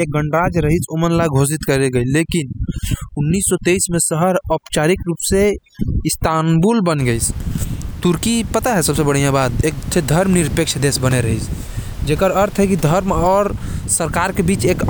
ल गणराज्य घोषित कर देहीन। लेकिन शहर औपचारिक रूप स इस्तानबुल होगईस। तुर्की एक धर्मनिरपेक्ष देश हवे जहा धर्म अउ सरकार के बीच